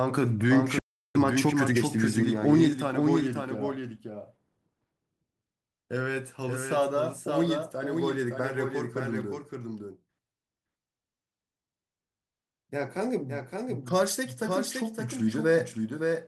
Kanka dünkü maç çok kötü geçti bizim Yenildik. 17 tane gol yedik ya. Evet halı sahada 17 tane gol yedik. Ben rekor kırdım dün. Ya kanka karşıdaki takım çok güçlüydü ve